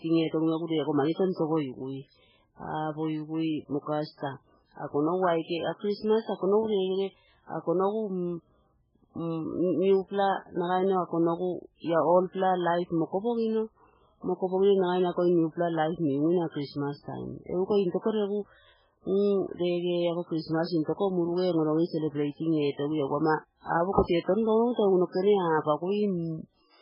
etegigui egu rego mani tontogogigui apogigui moo kas taa ako nogu aike, ako chrismas ako nogu regere ako nogu apla laip. Mokopogino nagaimo akogere newpla laip minguine ako chrismas taim, egu iko mokoregu rege ako chrismas intoko muruge on-onogogim celebrating etogigui, egu ama apo iko tee touno loulomoto egu nokekene apagui